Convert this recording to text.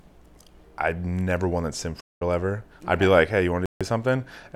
I'd never want that sim for girl ever. Okay. I'd be like, hey, you want to do something?